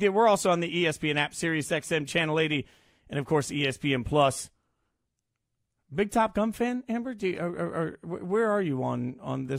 you. We're also on the ESPN app, Sirius XM Channel 80, and of course ESPN Plus. Big Top Gun fan, Amber? Do you, or, or, or, where are you on on this?